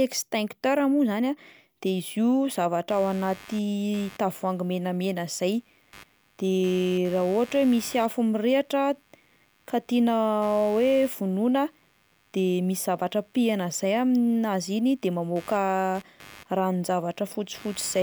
extincteur moa zany a de izy io zavatra ao anaty tavoahangy menamena zay, de raha ohatra hoe misy afo mirehatra ka tiana hoe vonoina de misy zavatra